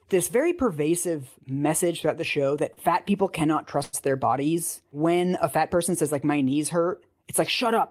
this very pervasive message throughout the show that fat people cannot trust their bodies. When a fat person says like my knees hurt, it's like shut up,